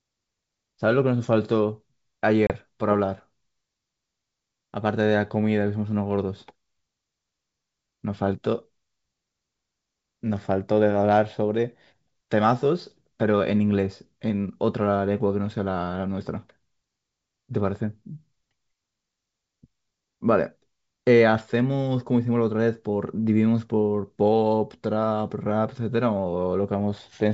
¿Sabes lo que nos faltó ayer por hablar? Aparte de la comida, que somos unos gordos. Nos faltó, nos faltó de hablar sobre temazos, pero en inglés, en otra lengua que no sea la, la nuestra. ¿Te parece? Vale. Eh, ¿hacemos como hicimos la otra vez? Por, ¿Dividimos por pop, trap, rap, etcétera? ¿O lo que vamos